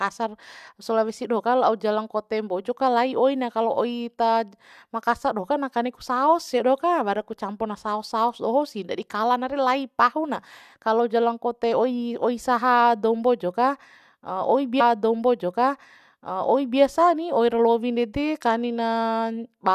makasar sulawesi doho ka la'o jangkote mbojo ka lai oi na kalo oi ta makasar doho ka na kani ku saos sia doho ka wara ku campo na saos saos doho si nadi kala na re lai pahu na kalo jalangkote oi oi saha dou mbojo ka oi biasa ni oir lowi nede kani na